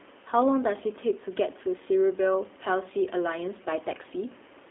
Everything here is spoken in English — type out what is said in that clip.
How Long Does IT Take to get to Cerebral Palsy Alliance By Taxi